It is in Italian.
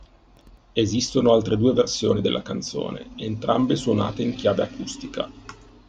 Esistono altre due versioni della canzone, entrambe suonate in chiave acustica.